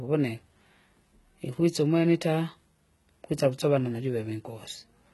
ukuvoneka! ikwisa umwene itaha, kwisa kusovana najuve vingosi,